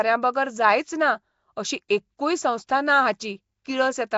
कर्मचाऱ्यांबगर जायचना अशी एक्कूय संस्था ना हाची किळस येता